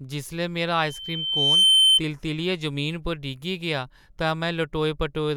जिसलै मेरा ice cream cone ति'ललियै जमीना पर डिग्गी गेआ तां में लटोए-पटोए